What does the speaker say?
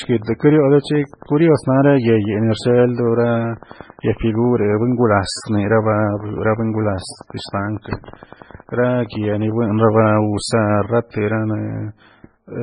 teshkit tarario tochek kuriosnale yiyeni xsheld yaafigure wlas niraba gurabuen glas chtankə, gradiani buenra naꞌ usa ratera